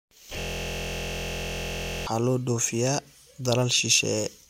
waxaa loo dhoofiyaa dalal shisheeye.